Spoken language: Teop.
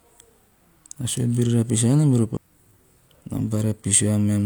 Na sue beori rapis anam eori "enam pa rapis ve ameam